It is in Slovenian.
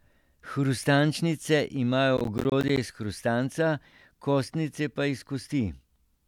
Hrustančnice imajo ogrodje iz hrustanca, kostnice pa iz kosti.